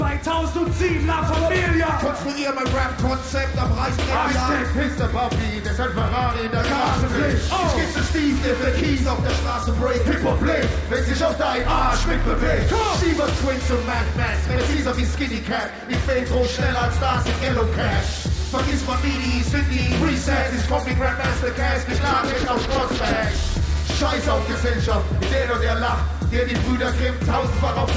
2007 nach Familie Konstruiere mein Rap-Konzept am reichsten. Reichsdeck. Reichsdeck, Piste, Papi, deshalb Ferrari in der Garage. Ich geh zu Steve, der für Keys auf der Straße break. Hip-Hop-Blick, wenn sich auf dein Arsch mitbewegt. Schieber Twins und Mad Max, präziser wie Skinny Cat. Ich fade drum schneller als Stars in Yellow Cash. For this one meanie, Sydney, presets, is coming grandmaster cash, bitch, can't take no prospects. Scheiß auf Gesellschaft, der oder der lacht. der die Brüder Grimm tausendfach auf